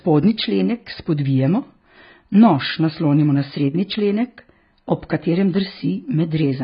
spodnji členek spodvijemo, nož naslonimo na srednji členek, ob katerem drsi med rezanjem.